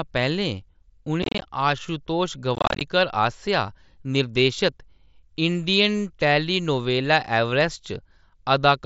पैह्‌‌‌लें, उʼनें आशुतोष गोवारिकर आसेआ निर्देशत इंडियन टेलीनोवेला एवरेस्ट च अदाकारी